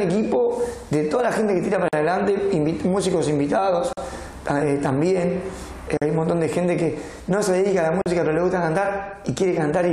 equipo de toda la gente que tira para adelante, músicos invitados también hay un montón de gente que no se dedica a la música, pero le gusta cantar y quiere cantar y